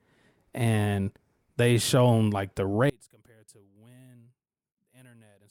and they shown like the rates compared to when internet and